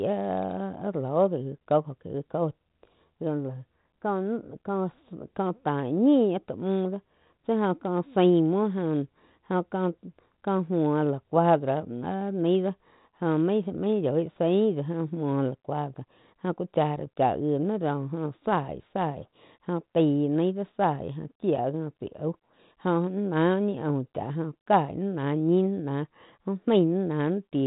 áh loh do gá co-gá có co mu co-co tain ñih tá muh do tsi oh có saim muo jo na có-có muo la cuadro áh naih dó joh main-main yoi zain do jo muo la cuadro joh cucara chá gi ni róh óh záí-záí joh taí naí do záii oh chía có tsái aú joh ni náh úh ñi aum chá joh aig ni ná ñi ni náh úh maig ni náh ni ti